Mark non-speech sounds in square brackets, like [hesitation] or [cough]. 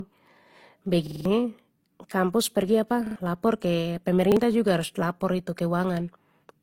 begini, kampus pergi [hesitation] lapor ke pemerintah juga harus lapor itu keuangan,